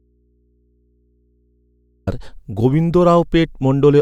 Govindaraopet মন্ডলে